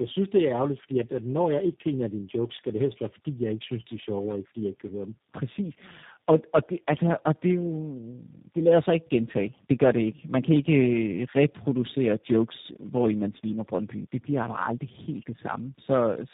jeg synes, det er ærgerligt, fordi at, at når jeg ikke griner af dine jokes, skal det helst være, fordi jeg ikke synes, de er sjove, og ikke fordi jeg ikke kan høre dem. Præcis. Og, og, det, altså, og det er jo... Det lader sig ikke gentage. Det gør det ikke. Man kan ikke øh, reproducere jokes, hvor i man sviner Brøndby. Det bliver bare aldrig helt det samme. Så,